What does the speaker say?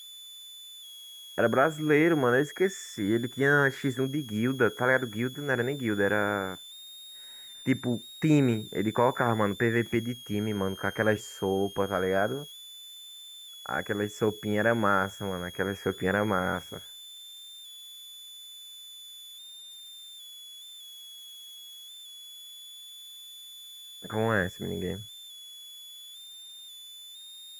Era brasileiro, mano. Eu esqueci. Ele tinha X1 de guilda, tá ligado? Guilda não era nem guilda, era tipo time. Ele colocava, mano, PVP de time, mano, com aquelas sopas, tá ligado? Aquelas sopinhas era massa, mano. Aquelas sopinhas era massa. Como é esse minigame?